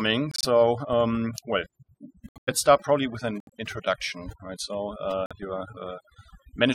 coming. So, um, well, let's start probably with an introduction, right? So, uh, you are managing